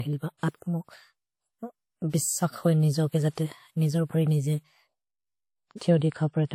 निवहिल्ब अत्म। भिसक् होइ निजोक् ए जते। निजोर् परि निजे। क्यो देख परत